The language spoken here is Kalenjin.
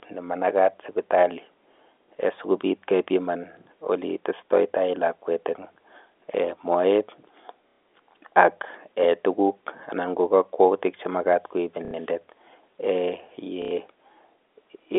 ne manakat sipitali,[um] si kobit kepiman ole testoi tai lakwet eng um moet ak um tukuk anan ko kakwautik che makat koib inendet um ye